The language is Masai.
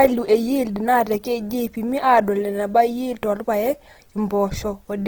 faliu e yield naa te kj eipimi, aadol eneba yiel toolpaek, impoosho o